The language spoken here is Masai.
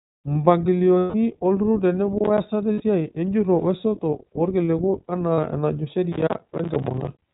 Mpangilio olturrur tenebo weasata esiai, enjurro, esosto oorkiliku anaa enajo sheria we nkibung'a.